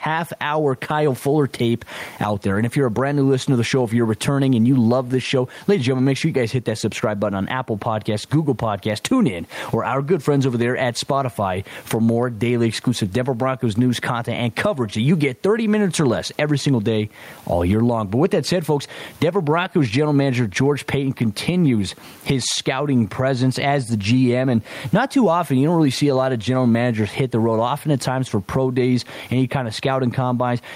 half hour Kyle Fuller tape out there. And if you're a brand new listener to the show, if you're returning and you love this show, ladies and gentlemen, make sure you guys hit that subscribe button on Apple Podcasts, Google Podcasts, TuneIn, or our good friends over there at Spotify for more daily exclusive Denver Broncos news, content, and coverage that you get 30 minutes or less every single day all year long. But with that said, folks, Denver Broncos general manager George Paton continues his scouting presence as the GM. And not too often, you don't really see a lot of general managers hit the road. Often at times for pro days, any kind of scouting combines,